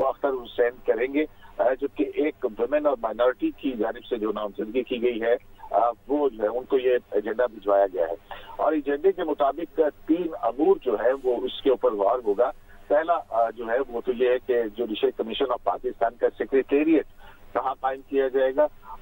अख्तर हुसैन करेंगे जबकि एक वुमेन और माइनॉरिटी की जानब से जो नामजदगी की गई है वो जो है उनको ये एजेंडा भिजवाया गया है और एजेंडे के मुताबिक तीन अमूर जो है वो इसके ऊपर गौर होगा पहला जो है वो तो ये है कि जुडिशल कमीशन ऑफ पाकिस्तान का सेक्रेटेरिएट कहाँ कायम किया जाएगा